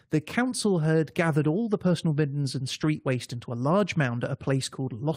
the council had gathered all the personal middens and street waste into a large mound at a place called